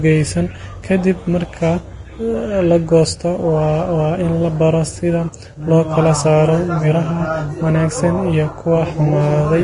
geesan, sida loo kala saara miraha wanagsan iyo kuwa